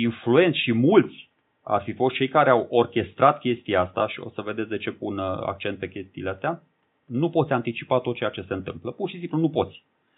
influenți și mulți ar fi fost cei care au orchestrat chestia asta și o să vedeți de ce pun uh, accent pe chestiile astea, nu poți anticipa tot ceea ce se întâmplă. Pur și simplu nu poți.